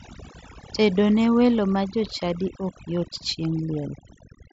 Tedo ne welo ma jochadi ok yot chieng liel.